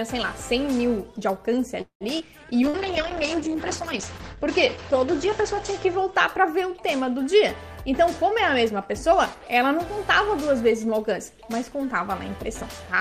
sei lá, 100 mil de alcance ali e um milhão e meio de impressões. Porque todo dia a pessoa tinha que voltar para ver o tema do dia. Então, como é a mesma pessoa, ela não contava duas vezes no alcance, mas contava na impressão, tá?